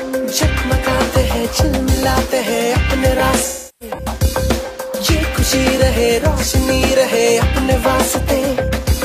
चलाते हैं अपने रास्ते ये खुशी रहे रोशनी रहे अपने वास्ते